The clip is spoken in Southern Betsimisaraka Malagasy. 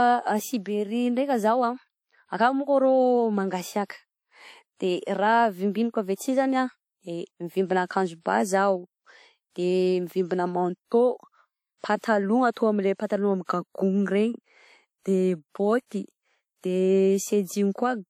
a Siberia ndraiky zaho a, akagny monko arô mangasiàka raha vimbiniko avy aty zagny a, mivibina akanjo bà zaho, de mivimbina manteau, patalogna atao amin'ireny patalogna migagognona reny de bôty de sa dino koa